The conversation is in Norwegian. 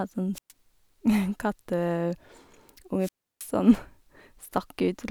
hadde sånn katteungepels sånn stakk ut